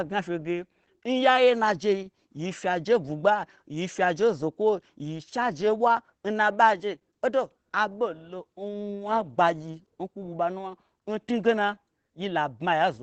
gnafye ge n yaye najei yi fyiaje n. bwugba, yi fyi aje n zokwo, yi che'ajebwa nna aɓo'ajei. odo aɓolo n mwa n gbagyi nkwu ɓui ɓa nuwna ntungena yila bmaya n